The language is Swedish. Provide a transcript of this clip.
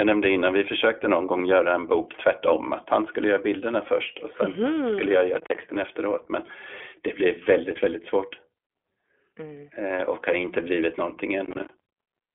jag nämnde innan, vi försökte någon gång göra en bok tvärtom. Att han skulle göra bilderna först och sen mm. skulle jag göra texten efteråt. Men det blev väldigt, väldigt svårt. Mm. Eh, och har inte blivit någonting ännu.